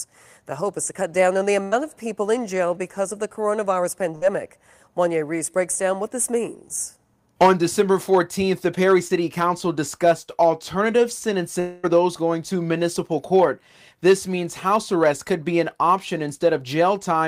The hope is to cut down on the amount of people in jail because of the coronavirus pandemic. Monier Reese breaks down what this means. On December 14th, the Perry City Council discussed alternative sentencing those going to municipal court. This means house arrest could be an option instead of jail time